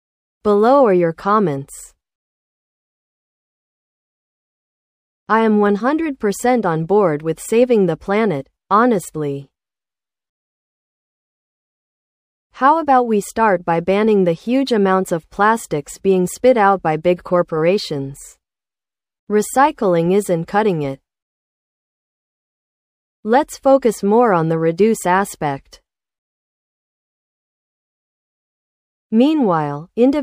Below are your comments. I am 100% on board with saving the planet, honestly. How about we start by banning the huge amounts of plastics being spit out by big corporations? Recycling isn't cutting it. Let's focus more on the reduce aspect. Meanwhile,